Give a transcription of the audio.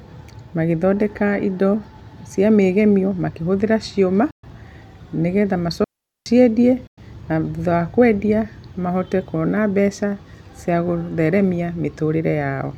magĩthondeka indo cia mĩgemio makĩhũthĩra ciũma nĩgetha macoke maciendie na thutha wa kwendia mahote kuona mbeca cia gũtheremia mĩtũrĩre yao.